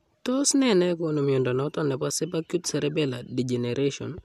Tos nee nekonu mnyondo noton nebo subacute cerebellar degeneration ?